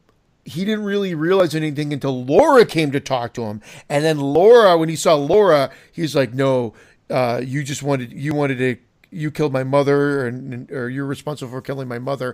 he didn't really realize anything until Laura came to talk to him. And then Laura, when he saw Laura, he's like, "No, uh, you just wanted you wanted to you killed my mother and or you're responsible for killing my mother.